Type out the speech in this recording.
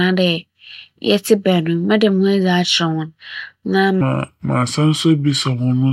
biara. Mobotum akͻ hͻ na sɛ muhu obi na ͻfata dɛ mokͻ ne